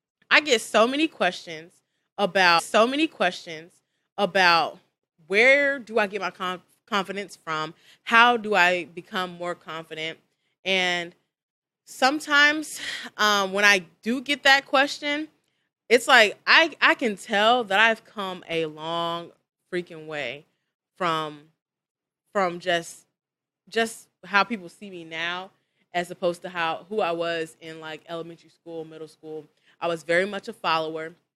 I get so many questions about where do I get my confidence from? How do I become more confident? And sometimes um, when I do get that question, it's like I, I can tell that I've come a long freaking way from from just just how people see me now as opposed to how who I was in like elementary school, middle school. I was very much a follower